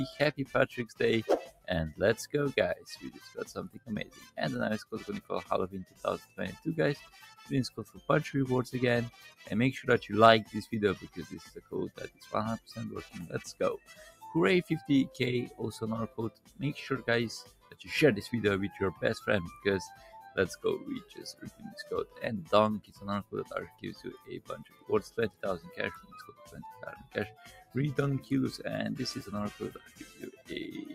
see happy Patrick's Day and let's go guys we just got something amazing and the nice code going for Halloween 2022 guys. Redeem code for bunch of rewards again and make sure that you like this video because this is a code that is 100% working. Let's go. Hooray 50k, also another quote. Make sure guys that you share this video with your best friend because let's go, we just redeem this code. And dunk is another code that gives you a bunch of rewards, 20,000 cash from this code, 20,000 cash. Redonkulus, and this is another code that gives you a